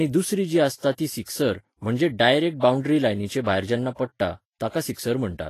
दुसरी जी आसता ती सिक्सर, म्हणजे डायरेक्ट बावंड्री लायनीचे भायर जेन्ना पडटा, ताका सिक्सर म्हणटात